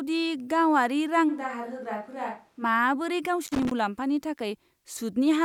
दि गावारि रां दाहार होग्राफोरा माबोरै गावसिनि मुलाम्फानि थाखाय सुदनि